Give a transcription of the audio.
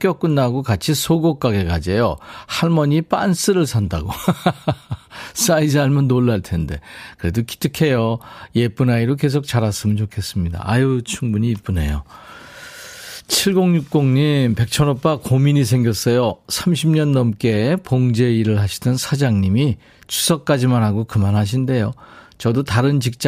끝나고 같이 속옷 가게 가재요. 할머니 빤스를 산다고. 사이즈 알면 놀랄 텐데. 그래도 기특해요. 예쁜 아이로 계속 자랐으면 좋겠습니다. 아유, 충분히 이쁘네요. 7060님, 백천 오빠 고민이 생겼어요. 30년 넘게 봉제 일을 하시던 사장님이 추석까지만 하고 그만하신대요. 저도 다른 직장을